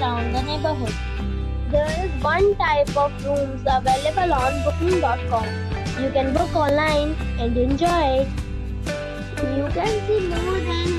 around the neighborhood. There is one type of rooms available on booking.com. You can book online and enjoy it. You can see more than